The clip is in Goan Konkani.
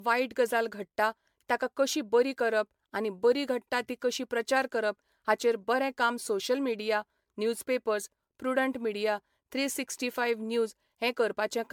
वायट गजाल घडटा, ताका कशी बरी करप आनी बरी घडटा ती कशी प्रचार करप हाचेर बरें काम social media, newspapers, Prudent Media, three sixty five news हें करपाचें